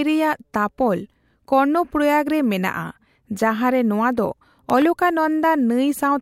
ᱨᱮᱭᱟᱜ ᱛᱟᱯᱚᱞ ᱠᱚᱨᱱᱚᱯᱨᱚᱭᱟᱜ ᱨᱮ ᱢᱮᱱᱟᱜᱼᱟ ᱡᱟᱦᱟᱸᱨᱮ ᱱᱚᱣᱟ ᱫᱚ ᱚᱞᱠᱟᱱᱚᱫᱟ ᱱᱟᱹᱭ ᱥᱟᱣᱛᱮ